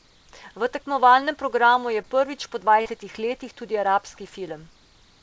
V tekmovalnem programu je prvič po dvajsetih letih tudi arabski film.